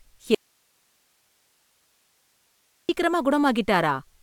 சீக்கிரமா குணமாகிட்டாரா!